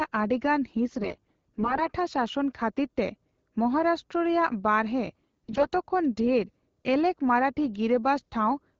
ᱟᱹᱰᱤᱜᱟᱱ ᱦᱤᱸᱥ ᱨᱮ ᱢᱟᱨᱟᱴᱷᱟ ᱥᱟᱥᱚᱱ ᱠᱷᱟᱹᱛᱤᱨ ᱛᱮ, ᱢᱚᱦᱟᱨᱟᱥᱴᱨᱚ ᱨᱮᱭᱟᱜ ᱵᱟᱨᱦᱮ ᱡᱚᱛᱚ ᱠᱷᱚᱱ ᱰᱷᱮᱨ ᱮᱞᱮᱠ ᱢᱟᱨᱟᱴᱷᱤ ᱜᱤᱨᱟᱹᱵᱟᱥ ᱴᱷᱟᱣ